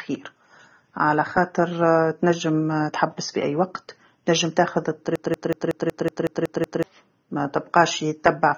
خير، علاخاطر تنجم تحبس في أي وقت، تنجم تاخذ الطريق ماتبقاش غي تبع